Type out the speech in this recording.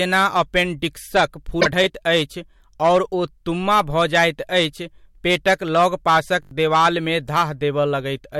जेना अपेन्डिक्सक फुलब बढ़ैत अछि आओर ओ तुम्मा भऽ जाइत अछि, पेटक लगपासक देवालमे धाह देबय लगैत